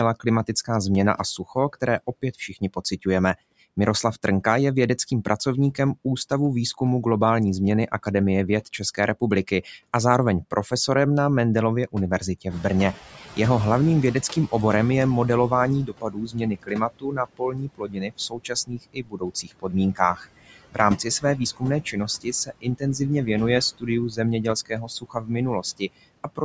klimatická změna a sucho, které opět všichni pociťujeme. Miroslav Trnka je vědeckým pracovníkem Ústavu výzkumu globální změny Akademie věd České republiky a zároveň profesorem na Mendelově univerzitě v Brně. Jeho hlavním vědeckým oborem je modelování dopadů změny klimatu na polní plodiny v současných i budoucích podmínkách. V rámci své výzkumné činnosti se intenzivně věnuje studiu zemědělského sucha v minulosti a